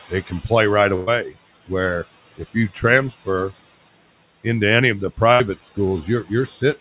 They can play right away. Where if you transfer into any of the private schools, you're you're sitting